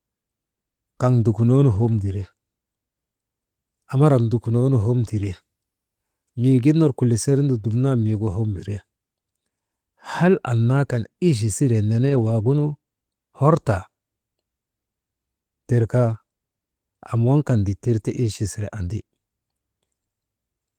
kaŋ ndukunon hopdire amarak ndukunoonu hop ndire mii gin ner kulisir nu dumnan hop mbire hal anna kan ichi siree nenee waagunu hortaa tirka am waŋ kan dittir ti ichi sire andi,